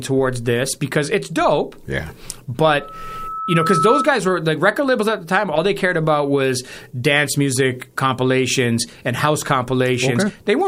towards this because it's dope. Yeah. But you know, because those guys were like record labels at the time. All they cared about was dance music compilations and house compilations. Okay. They weren't